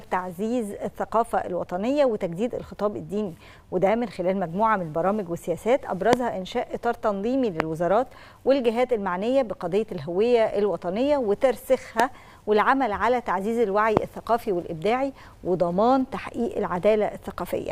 تعزيز الثقافة الوطنية وتجديد الخطاب الديني وده من خلال مجموعة من البرامج والسياسات أبرزها إنشاء إطار تنظيمي للوزارات والجهات المعنية بقضية الهوية الوطنية وترسيخها والعمل على تعزيز الوعي الثقافي والإبداعي وضمان تحقيق العدالة الثقافية